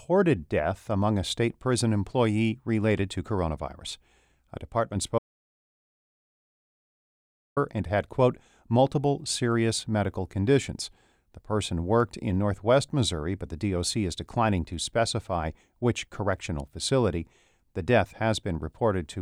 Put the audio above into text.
reported death among a state prison employee related to coronavirus. A department spokesman and had, quote, multiple serious medical conditions. The person worked in northwest Missouri, but the DOC is declining to specify which correctional facility. The death has been reported to